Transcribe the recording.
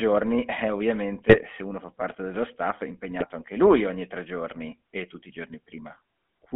giorni, eh, ovviamente se uno fa parte dello staff è impegnato anche lui ogni tre giorni e tutti i giorni prima